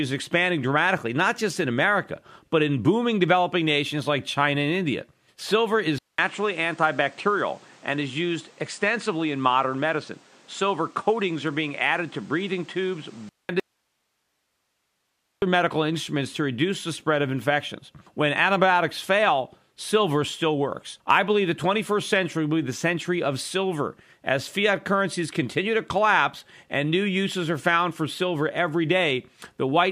is expanding dramatically, not just in America, but in booming developing nations like China and India. Silver is naturally antibacterial and is used extensively in modern medicine. Silver coatings are being added to breathing tubes, bandages, medical instruments to reduce the spread of infections. When antibiotics fail, silver still works. I believe the 21st century will be the century of silver as fiat currencies continue to collapse and new uses are found for silver every day. The white